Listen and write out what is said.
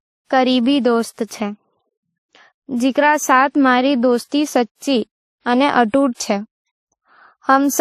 करीबी दोस्त है, जिकरा साथ मारी दोस्ती सच्ची अने अटूट छे। हम